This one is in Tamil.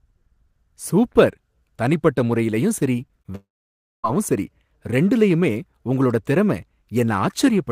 சூப்பர். தனிப்பட்ட முறையிலயும் சரி, சரி, ரெண்டுலயுமே உங்களோட திறமை என்ன ஆச்சரியப்பட